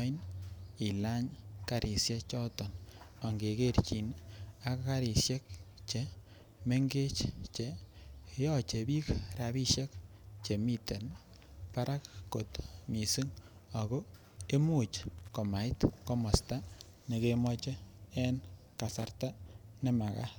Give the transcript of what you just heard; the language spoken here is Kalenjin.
yoin ilany garishek choton angegerjin ak garishek che mengech che yoche biik rabishek che miten Barak kot missing ako imuch komait komosto ne kemoche en kasarta ne makat